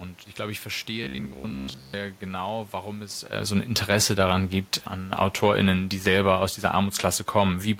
Und ich glaube, ich verstehe den Grund sehr genau, warum es äh, so ein Interesse daran gibt an AutorInnen, die selber aus dieser Armutsklasse kommen, wie